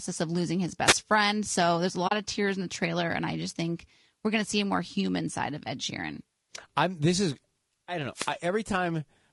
of losing his best friend so there's a lot of tears in the trailer and i just think we're going to see a more human side of ed sheeran i'm this is i don't know I, every time